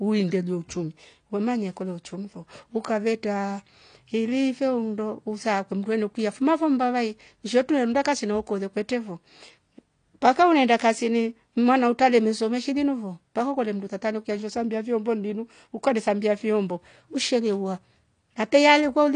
winde leuchuni wemanyia kolo uchumvo ukaveta hilivyo ndo usake mndwele ukia fuma fum mbavai ishetu yenda kasi inakolia kwete vo mpaka unaenda kazini mma na utale mese shilinovo mpaka kwale mnduta tane ukasho sambia vyombo nlinu ukalesariambia vyombo usheli ewa na tayale ukali